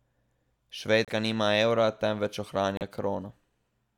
Švedska nima evra, temveč ohranja krono.